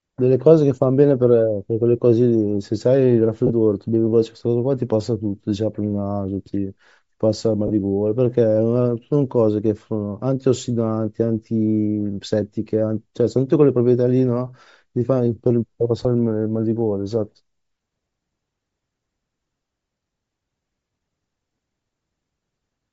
delle cose che fanno bene per, per quelle cose lì. Se sai il raffreddore, tu bevi questa cosa qua, ti passa tutto, ti apre il naso, ti, ti passa il mal di gola, perché è una- sono cose che sono antiossidanti, antiseptiche, an- cioè sono tutte quelle proprietà lì, no? Ti fa per, per passare il mal il mal di gola, esatto.